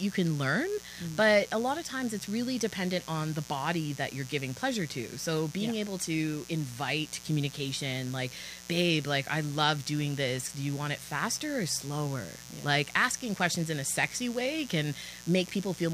you can learn, mm-hmm. but a lot of times it's really dependent on the body that you're giving pleasure to. So being yeah. able to invite communication, like babe, like I love doing this. Do you want it faster or slower? Yeah. Like asking questions in a sexy way can make people feel